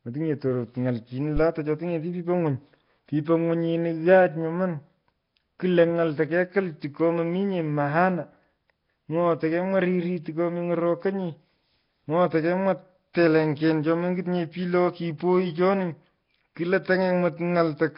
motinye tororot ny’al chino lata cho tingeti pipo ngwinyimu pipo ngwinyinu. ghaach nyuman. kuley ny’al toke tiko. mominye maana. mwoghoi tekee mwaa riri tiko meny’orokonye’mwoynoi tekee mwaa telenyen cho menyit nye pich lo kipo oyi choni. Kuloy ptanyenymot ny’ai